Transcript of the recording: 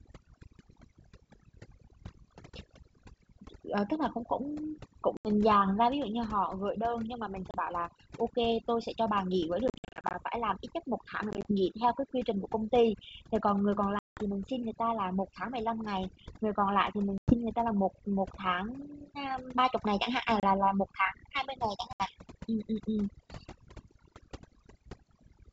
Ờ, tức là cũng cũng cũng mình dàn ra ví dụ như họ gửi đơn nhưng mà mình sẽ bảo là ok tôi sẽ cho bà nghỉ với điều kiện là bà phải làm ít nhất một tháng là mình nghỉ theo cái quy trình của công ty thì còn người còn lại thì mình xin người ta là một tháng mười lăm ngày người còn lại thì mình người ta là một một tháng à, ba chục ngày chẳng hạn à, là là một tháng hai mươi ngày chẳng ừ, ừ, ừ.